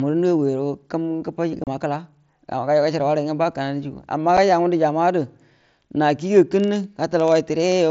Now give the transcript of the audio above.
muhu guəro nəgaguya guəro gəma gəfaji gəmama kəla gacəar waray ngə ba kəna nəcəkuə, amma gajay guru jana’a gərə na kiyi gəakənnə gatalw